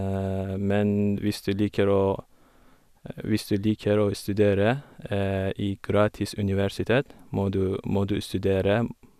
Men hvis du liker å hvis du liker å studere i gratis universitet, må du må du studere m